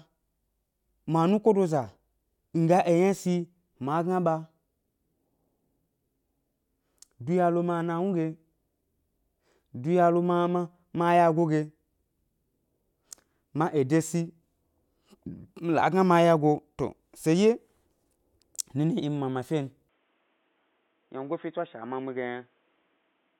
mi anukodoza, nga eyna si ma gna ɓa, duya lo mi anawnu ge, duya lo ma ma miayago ge, ma ede si, mi la gna miayago, to seɗye, nini yi mi mama ʻfe n, wyangofe tswashe a ma mi ge yna